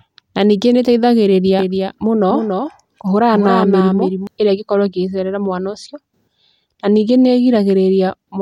naningĩ nĩiteithagĩrĩria, mũno, kũhũrana na mĩrimũ ĩrĩa ĩkoragũo ĩkĩhaicĩrĩra mwana ũcio, na ningĩ nĩrigagĩrĩria